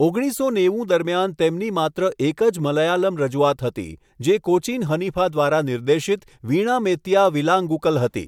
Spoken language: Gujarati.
ઓગણીસસો નેવું દરમિયાન તેમની માત્ર એક જ મલયાલમ રજૂઆત હતી, જે કોચીન હનીફા દ્વારા નિર્દેશિત વીણા મેત્તિયા વિલાંગુકલ હતી.